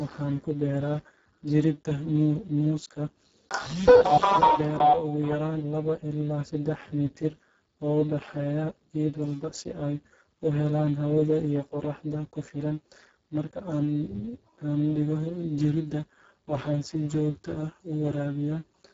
waxaan ku beeraa jirridda muuska. Waxaan beeraa ugu yaraan laba ilaa saddex mitir u dhexeeya geed walba si ay u helaan hawada iyo qorraxda ku filan. Marka aan dhigo jirridda, waxaan si joogto ah u waraabiyaa